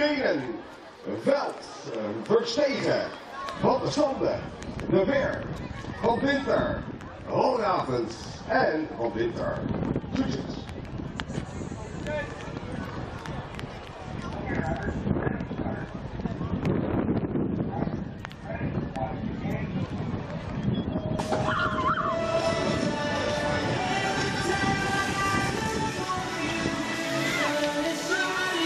Breden, Veld, Verstegen, Van der De Ver, Van Winter, Roodavonds en Van Winter. Succes!